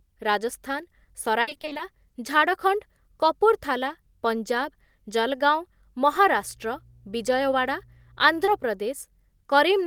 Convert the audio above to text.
Rajasthan, Seraikela, Jharkhand, Kapurthala, Punjab, Jalgaon, Maharashtra, Vijayawada, Andhra Pradesh,